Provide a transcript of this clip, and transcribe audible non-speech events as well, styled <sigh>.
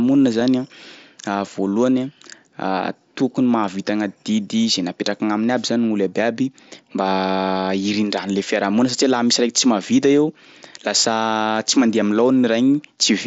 fiarahamonina zany a, <hesitation> voalohany <hesitation> tokony mahavita gn'adidy zay napetraky gn'aminy aby zany gn'olo abiaby mba hirindran'le fiarahamonina satria laha misy raiky tsy mahavita eo, lasa tsy mandeha am'laoniny raha igny, tsy